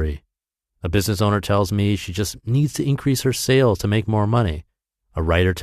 free. A business owner tells me she just needs to increase her sales to make more money. A writer